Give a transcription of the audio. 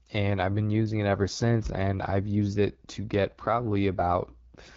and I've been using it ever since. And I've used it to get probably about